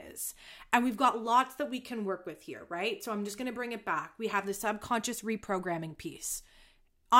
is. And we've got lots that we can work with here, right? So I'm just going to bring it back. We have the subconscious reprogramming piece.